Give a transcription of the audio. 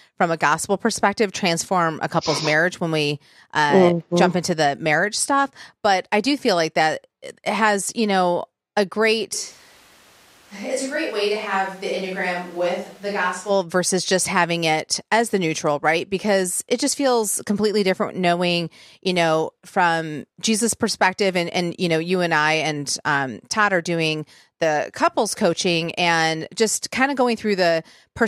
from a gospel perspective transform a couple's marriage when we uh, mm-hmm. jump into the marriage stuff. But I do feel like that has, you know, a great it's a great way to have the Enneagram with the gospel versus just having it as the neutral, right? Because it just feels completely different knowing, you know, from Jesus' perspective and, and you know, you and I and um, Todd are doing the couples coaching and just kind of going through the